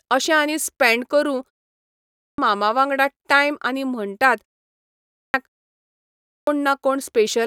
अशें आनी स्पेंड करूं मामा वांगडा टायम आनी म्हणटात कोण ना कोण स्पेशल